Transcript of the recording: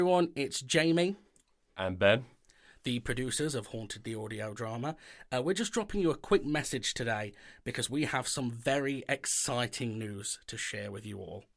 everyone. It's Jamie. And Ben. The producers of Haunted the Audio Drama. Uh, we're just dropping you a quick message today because we have some very exciting news to share with you all.